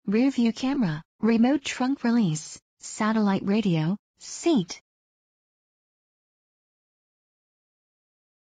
rear view camera, remote trunk release, satellite radio, seat,